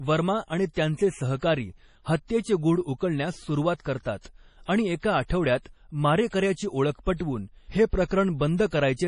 वर्मा आणि त्यांचे सहकारी हत्येचे गूढ उकलण्यास सुरुवात करतात आणि एका आठवड्यात मारेकऱ्याची ओळख पटवून हे प्रकरण बंद करायचे